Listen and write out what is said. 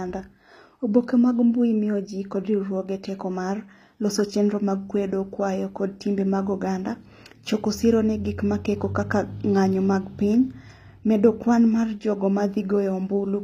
oganda. Oboke mag mbui miyo ji kod riwruoge teko mar loso chenro mag kwedo kwayo kod timbe mag oganda, choko siro ne gik ma theko kaka ng'anyo mag piny. Medo kwan jogo madhi goyo ombulu